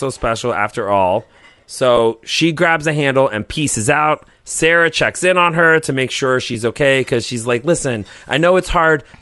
so special after all. So she grabs a handle and pieces out. Sarah checks in on her to make sure she's okay because she's like, "Listen, I know it's hard